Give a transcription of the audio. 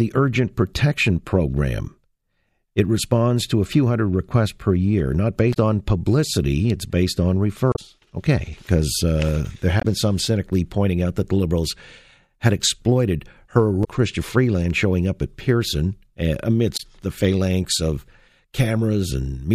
the Urgent Protection Program. It responds to a few hundred requests per year, not based on publicity, it's based on referrals. Okay, because uh, there have been some cynically pointing out that the liberals had exploited her Chrystia Freeland showing up at Pearson uh, amidst the phalanx of cameras and